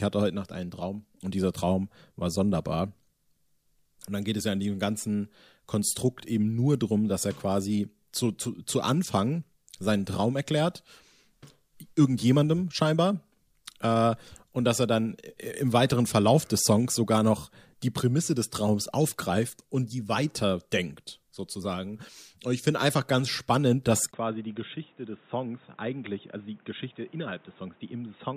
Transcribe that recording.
hatte heute Nacht einen Traum und dieser Traum war sonderbar. Und dann geht es ja in diesem ganzen Konstrukt eben nur darum, dass er quasi zu, zu, zu Anfang seinen Traum erklärt, irgendjemandem scheinbar, äh, und dass er dann äh, im weiteren Verlauf des Songs sogar noch die Prämisse des Traums aufgreift und die weiterdenkt, sozusagen. Und ich finde einfach ganz spannend, dass quasi die Geschichte des Songs eigentlich, also die Geschichte innerhalb des Songs, die im Song